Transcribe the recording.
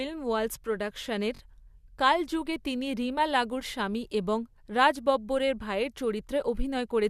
ফিল্মওয়ালাস প্রোডাকশনের 'কালযুগ' এ তিনি রীমা লাগুর স্বামী এবং রাজ বব্বরের ভাইয়ের চরিত্রে অভিনয়